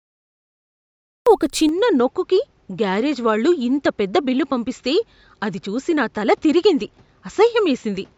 ఒక చిన్న నొక్కుకి గ్యారేజ్ వాళ్ళు ఇంత పెద్ద బిల్లు పంపిస్తే, అది చూసి నా తల తిరిగింది, అసహ్యమేసింది.